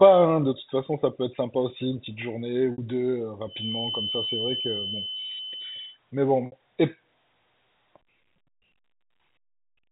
pas, hein, de toute façon, ça peut être sympa aussi, une petite journée ou deux, euh, rapidement, comme ça, c'est vrai que bon. Mais bon. Et,